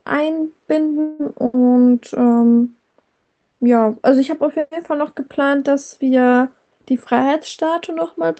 einbinden. Und ähm, ja, also ich habe auf jeden Fall noch geplant, dass wir die Freiheitsstatue nochmal